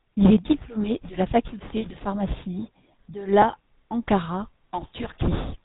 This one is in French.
Il est diplômé de la faculté de pharmacie de l' à Ankara, en Turquie.